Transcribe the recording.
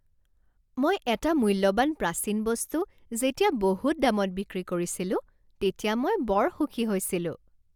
মই এটা মূল্যৱান প্ৰাচীন বস্তু যেতিয়া বহুত দামত বিক্ৰী কৰিছিলোঁ তেতিয়া মই বৰ সুখী হৈছিলোঁ।